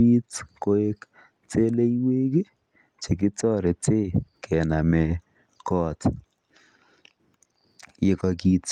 ko teleyeek iih chekitoreten kenamen koot, ye